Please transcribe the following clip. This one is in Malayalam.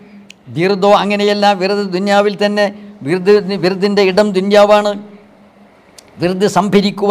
ദീർദോ അങ്ങനെയല്ല വിറത് ദുഞ്ഞാവിൽ തന്നെ വിറുത് വിറുതിൻ്റെ ഇടം ദുഞ്ഞാവാണ് വെറുതെ സംഭരിക്കുവാനുള്ള